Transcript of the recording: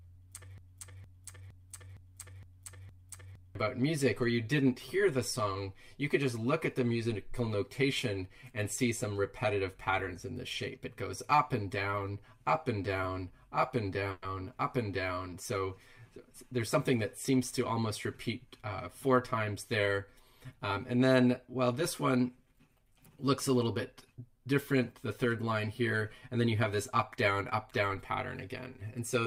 about music or you didn't hear the song, you could just look at the musical notation and see some repetitive patterns in the shape. It goes up and down, up and down, up and down, up and down. So there's something that seems to almost repeat uh, four times there. Um, and then, well, this one looks a little bit different the third line here and then you have this up down up down pattern again and so